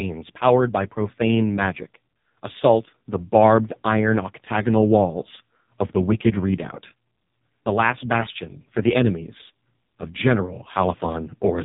machines powered by profane magic assault the barbed iron octagonal walls of the wicked redoubt, the last bastion for the enemies of General Halifon